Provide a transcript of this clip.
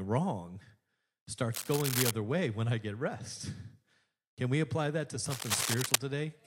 wrong starts going the other way when I get rest. Can we apply that to something spiritual today?